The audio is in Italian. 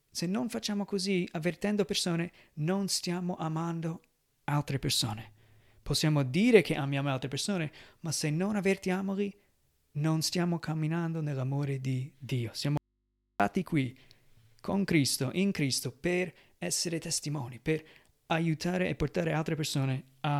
se non facciamo così, avvertendo persone, non stiamo amando altre persone. Possiamo dire che amiamo altre persone, ma se non avvertiamoli, non stiamo camminando nell'amore di Dio, siamo lasciati qui con Cristo, in Cristo, per essere testimoni, per aiutare e portare altre persone a